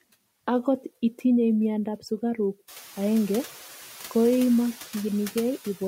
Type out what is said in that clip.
angot itinyei miandap sugaruk 1,koimokyinigei